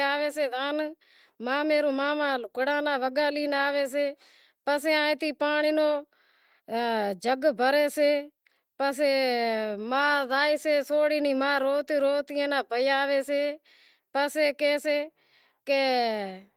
پسے ماما لگڑا نی وگا لی آویسے پسے آئیں تھی پانڑی نو جگ بھری زائیسے پسے سوری نی ما روتی روتی پسے کیسے کہ